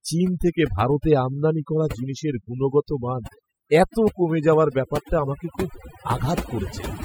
চীন থেকে ভারতে আমদানি করা জিনিসের গুণগত মান এত কমে যাওয়ার ব্যাপারটা আমাকে খুব আঘাত করেছে।